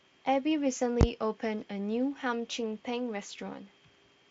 Abie recently opened a new Hum Chim Peng restaurant